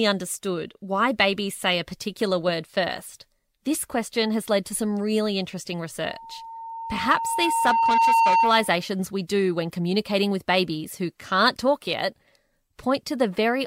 understood why babies say a particular word first, this question has led to some really interesting research. Perhaps these subconscious vocalizations we do when communicating with babies who can't talk yet point to the very